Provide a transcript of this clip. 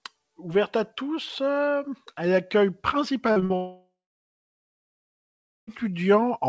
Ouverte à tous, elle accueille principalement étudiants